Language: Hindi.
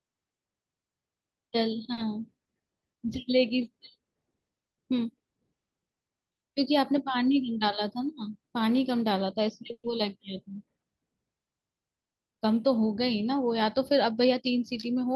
जल हाँ जलेगी हम्म क्योंकि आपने पानी कम डाला था ना पानी कम डाला था इसलिए वो लग गया था कम तो हो गई ना वो या तो फिर अब भैया तीन सीटी में हो